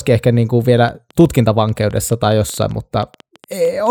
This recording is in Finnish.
olisikin ehkä niin kuin vielä tutkintavankeudessa tai jossain, mutta e, oliko